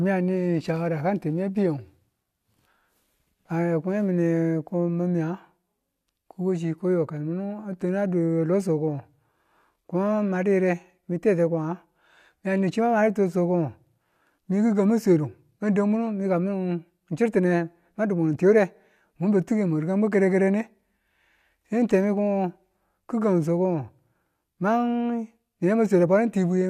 a ni shawara kan ngu temi a bi̱ya a ya ko nge mine ko wachi yo kalmun a twanan a duwe lo so ko ngo ko ma madu yi̱re me tete ko nga mi ane chi ma madetuwe ko ngo mi gi̱gang maswedu ma dang munu, mika mi̱n chirti̱ne madu mwan tiwure? mun batuke mwan tuga mwa karakarane. Yinu temi ko ngo kikan ngu so ko ngo ne yama sweda bwanuti bwiyemiya?